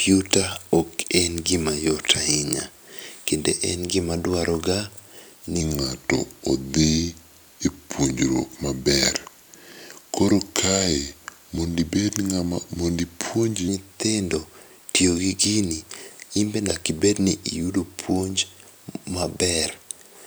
kompiuta ok en gima yot ahinya. Kendo en gima dwaroga ni ng'ato odhi e puonjruok maber. Koro kae, mondibed ng'ama mondo ipuonj nyithindo tiyo gi gini, in be nyaka ibed ni iyudo puonj maber.